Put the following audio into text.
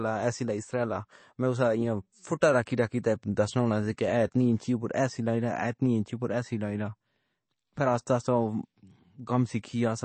لیائے، ایسے لیائی، ایس طرح لا۔ میں اوس فوتا رکھی رکھی تاں دس بار کیا ایسے انچ اُتے ایسی لائن، ایسے انچ تے ایسی لائن۔ پھر آستا آستا کم سکھیا سی۔